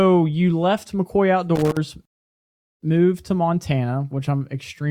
you left McCoy Outdoors, moved to Montana, which I'm extremely